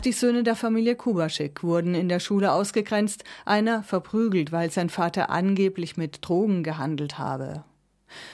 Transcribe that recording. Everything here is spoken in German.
die Söhne der Familie Kubaschik wurden in der Schule ausgegrenzt, einer verprügelt, weil sein Vater angeblich mit Drogen gehandelt habe.